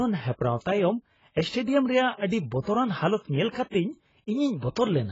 ᱦᱮᱯᱨᱟᱣ ᱛᱟᱭᱚᱢ ᱥᱴᱮᱰᱤᱭᱟᱢ ᱨᱮᱭᱟᱜ ᱟᱹᱰᱤ ᱵᱚᱛᱚᱨᱟᱱ ᱦᱟᱞᱚᱛ ᱧᱮᱞ ᱠᱟᱛᱮ ᱤᱧᱤᱧ ᱵᱚᱛᱚᱨ ᱞᱮᱱᱟ ᱾